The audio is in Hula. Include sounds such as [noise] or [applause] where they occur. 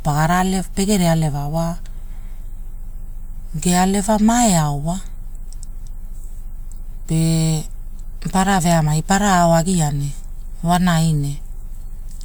pagaral, [unintelligible] pegere aleva wa. Gealave maeo wa. Pe, para veamai para aoagia ne, wanai ne,